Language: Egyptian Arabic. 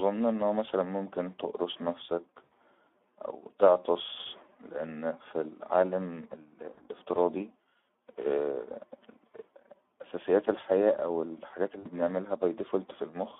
أظن أنه مثلاً ممكن تقرس نفسك أو تعطس لأنه في العالم الإفتراضي ءء ال أساسيات الحياة والحاجات اللي بنعملها في الحياة بيدفلت